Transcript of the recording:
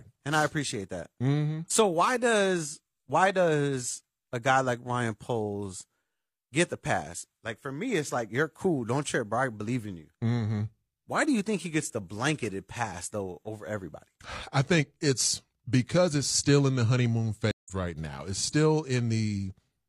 and I appreciate that. Mm-hmm. So why does why does a guy like Ryan Poles get the pass? Like for me, it's like you're cool, don't trip, bro. I believe in you. Mm-hmm. Why do you think he gets the blanketed pass though over everybody? I think it's because it's still in the honeymoon phase right now. It's still in the